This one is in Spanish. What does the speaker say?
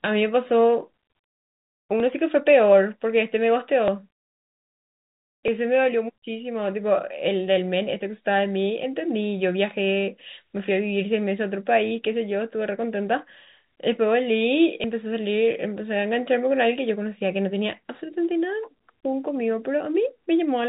A mí me pasó, uno sí que fue peor, porque este me gosteó. Ese me dolió muchísimo, tipo, el del men, este que estaba de mí, entendí, yo viajé, me fui a vivir seis meses a otro país, qué sé yo, estuve re contenta. Después volví, empecé a salir, empecé a engancharme con alguien que yo conocía, que no tenía absolutamente nada en común conmigo, pero a mí me llamó